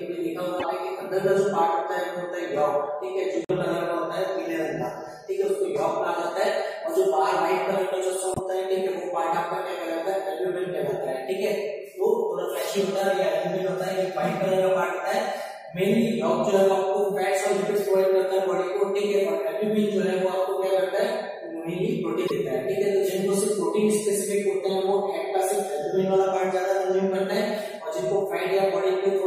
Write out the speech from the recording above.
कभी लिखा होगा आपने कि अंदर का जो पार्ट होता है वो होता है यॉक ठीक है जो कलर का होता है पीले रंग का ठीक है उसको यॉक कहा जाता है और जो बाहर व्हाइट कलर का जो सॉफ्ट होता है ठीक है वो पार्ट आपका क्या कहलाता है एल्यूमेन कहलाता है ठीक है तो थोड़ा फ्लैशी होता है तो या एल्यूमेन होता है ये व्हाइट कलर का पार्ट होता है मेनली यॉक जो है वो आपको फैट्स और लिपिड्स प्रोवाइड करता है बॉडी को ठीक है और एल्यूमिन जो है वो आपको क्या करता है मेनली प्रोटीन देता है ठीक है तो जिनको सिर्फ प्रोटीन स्पेसिफिक होते हैं वो एग का सिर्फ एल्बुमिन वाला पार्ट ज्यादा कंज्यूम करते हैं जिसको फैट या बॉडी में